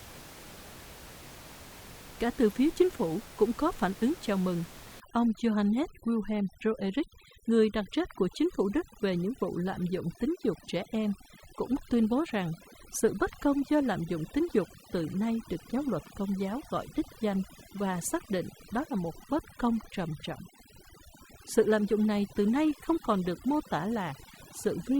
Cả từ phía chính phủ cũng có phản ứng chào mừng. Ông Johannes Wilhelm Roerich, người đặc trách của chính phủ Đức về những vụ lạm dụng tính dục trẻ em, cũng tuyên bố rằng sự bất công do lạm dụng tính dục từ nay được giáo luật công giáo gọi đích danh và xác định đó là một bất công trầm trọng. Sự lạm dụng này từ nay không còn được mô tả là sự vi